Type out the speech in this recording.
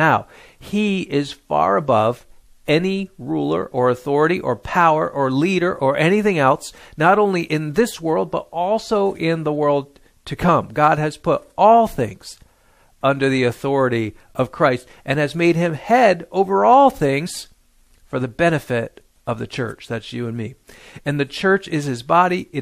Now, he is far above any ruler or authority or power or leader or anything else, not only in this world, but also in the world to come. God has put all things under the authority of Christ and has made him head over all things for the benefit of the church. That's you and me. And the church is his body. It